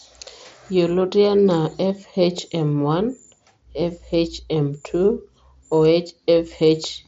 Yioloti anaa FHM1,FHM2 o